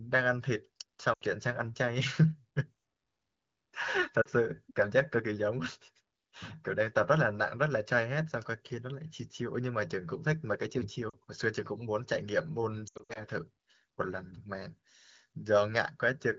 đang ăn thịt xong chuyển sang ăn chay thật sự cảm giác cực kỳ giống kiểu đang tập rất là nặng rất là chay hết xong qua kia nó lại chill chill Ôi, nhưng mà trường cũng thích mà cái chill chill hồi xưa trường cũng muốn trải nghiệm môn yoga thử một lần mà do ngại quá chưa